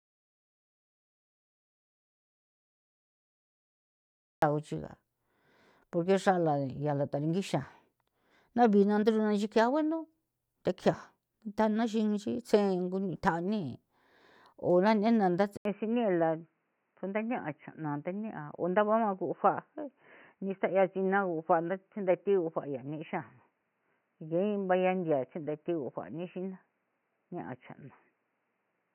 chunda uchiga porque xrala yala tharengixa na bintha nthuru naxin ke gueno nthakjiaa nthana nixinchi tsjen nguni thjanee o raa nena ntha thee sinela undaya chajna thene'a oo nthaba ujuaa nista'ia sinau juaa nda the nda thjagu jua ya nexa nge bayandia sindathe gujua nixina nia'an cha'na.